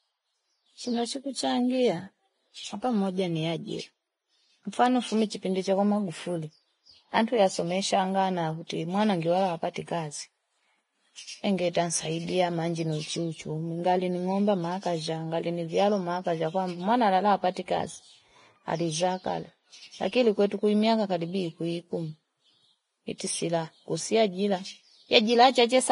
Sina chuku changia, hapa mwabia ni ajia. Mfano fumi chipindi chakoma ngufuli. Antu ya sumesha angana huti. Mwana ngiwala wapati kazi. Ngeita nsaidia manji na uchuchu. Umingali ni ngomba makaja. Umingali ni gyalo makaja. Kwa mwana lala wapati kazi. Arizakale. Lakili kwetu kuimia kakalibi kuikumu. Itisila kusia jila. Ya jila achache